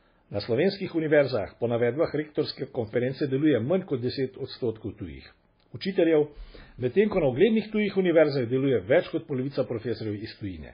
Na slovenskih univerzah po navedbah rektorske konference deluje manj kot deset odstotkov tujih učiteljev, medtem ko na uglednih tujih univerzah deluje več kot polovica profesorjev iz tujine.